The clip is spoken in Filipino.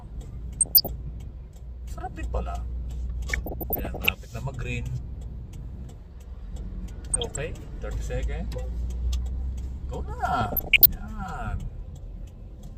Sarap din pala. Ayan, malapit na mag-green. Okay, 30 seconds. Go na! Yan.